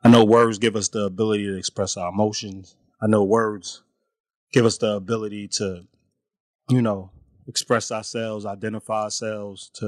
I know words give us the ability to express our emotions. I know words give us the ability to, you know, express ourselves, identify ourselves, to